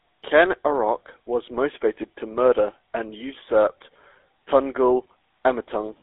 Ken Arok was motivated to murder and usurped Tunggul Ametung.